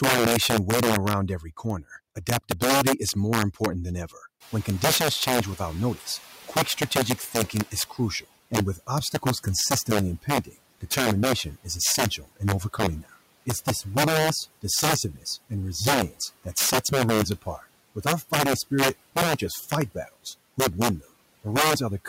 to our nation waiting around every corner, adaptability is more important than ever. When conditions change without notice, quick strategic thinking is crucial. And with obstacles consistently impending, determination is essential in overcoming them. It's this willingness, decisiveness, and resilience that sets Marines apart. With our fighting spirit, we don't just fight battles, we win them. Marines are the